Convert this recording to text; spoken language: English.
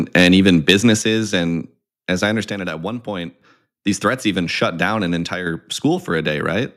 and even businesses. And as I understand it, at one point, these threats even shut down an entire school for a day, right?